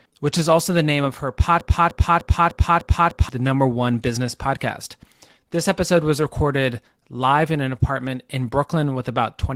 which is also the name of her podcast, the number one business podcast. This episode was recorded live in an apartment in Brooklyn with about 20